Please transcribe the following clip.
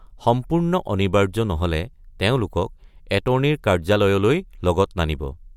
সম্পূৰ্ণ অনিবাৰ্য নহ’লে তেওঁলোকক এটৰ্নীৰ কাৰ্যালয়লৈ লগত নানিব।